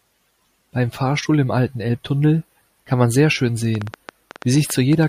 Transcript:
Beim Fahrstuhl im alten Elbtunnel kann man sehr schön sehen, wie sich zu jeder